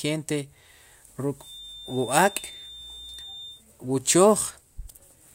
ruk' wu ak' wu chooj,